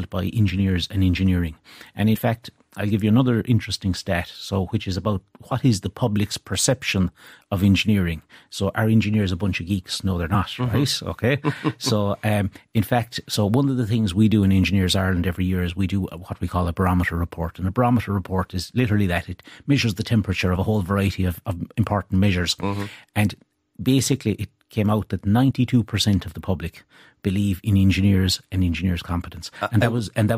by engineers and engineering. And in fact, I'll give you another interesting stat, so which is about what is the public's perception of engineering. So are engineers a bunch of geeks? No, they're not, mm-hmm. right? Okay. so um, in fact, so one of the things we do in Engineers Ireland every year is we do what we call a barometer report, and a barometer report is literally that it measures the temperature of a whole variety of, of important measures, mm-hmm. and basically it came out that 92% of the public believe in engineers and engineers' competence. Uh, and that was and that